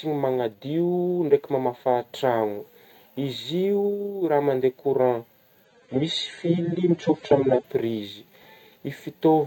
magnadio ndraiky mamafa trano izy io raha mandeha courant misy fily mitsofotra aminah prizy, io fitaovagna